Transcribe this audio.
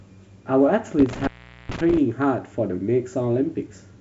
our athletes training hard for the next Olympics